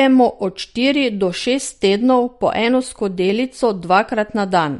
pijemo od štiri do šest tednov po eno skodelico dvakrat na dan.